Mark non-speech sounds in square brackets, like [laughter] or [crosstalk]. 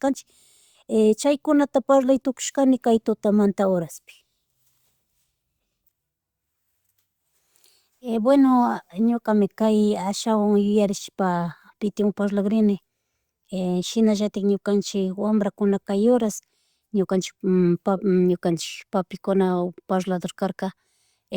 [noise] [hesitation] chaykunata parlartukushkani kay tutamantas huraspi. Bueno ñukami kay ashawan yuyarishpa, pitiwan parlakrini y shinallatik ñukanchik wambrakuna kay huras [noise] ñukanchik [hesitation] ñukanchik papikuna parlador karka.